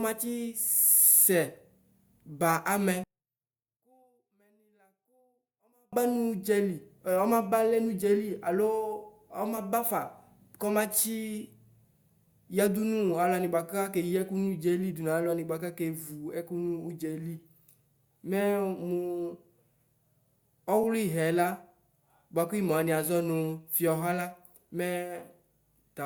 kɔmatsisɛ ba amɛ ko wɛni lakʋ ɔmabanʋ ɔdzali ɔmabalɛ nʋ ʋdzɛli alo ɔmabafa kɔmatsi yadʋ no ɔdzɛli alʋayi akeyi ɛkʋ nʋ ɔdzɛli dʋmʋ alʋ wani akevʋ ɛkʋ no ɔdzɛli mɛ mi ɔwlihɛla bʋakʋ ima wani azɔ nʋ fiɔxala mɛ